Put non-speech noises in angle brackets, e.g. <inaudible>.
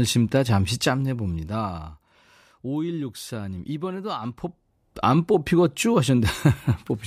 심다 잠시 짬내 봅니다. 5164님 이번에도 안, 뽑, 안 뽑히고 쭉 하셨는데 <laughs>